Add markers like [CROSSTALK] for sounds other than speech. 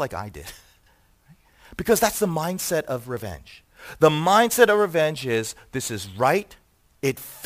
like I did. [LAUGHS] because that's the mindset of revenge. The mindset of revenge is this is right, it